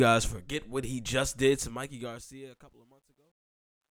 guys forget what he just did to Mikey Garcia a couple of months ago. I